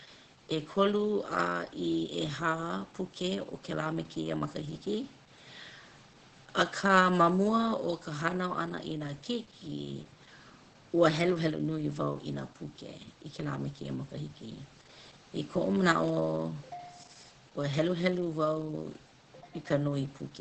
ʻekolu a i ʻehā puke o kēlā me kēia makahiki akā ma mua o ka hānau ʻana i nā keiki ua heluhelu nui wau i nā puke i kēlā me kēia makahiki. I koʻu manaʻo ua heluhelu wau i ka nui